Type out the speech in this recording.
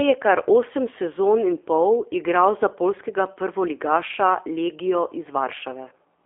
je kar osem sezon in pol igral za poljskega prvoligaša legio iz Varšave.